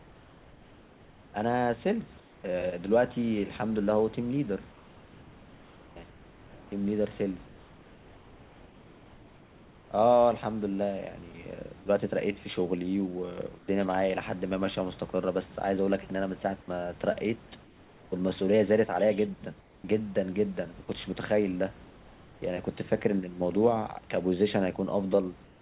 انا سيلز آه، دلوقتي الحمد لله هو تيم ليدر يعني تيم ليدر سيلز اه الحمد لله يعني آه، دلوقتي اترقيت في شغلي و- والدنيا معايا الى حد ما ماشيه مستقره بس عايز اقول لك ان انا من ساعه ما اترقيت والمسؤوليه زادت عليا جدا جدا جدا ما كنتش متخيل ده يعني كنت فاكر ان الموضوع كبوزيشن هيكون افضل